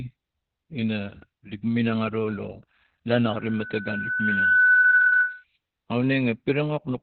ina minang aro lo lana kari mata gun rik minang ga aunengen a priringok no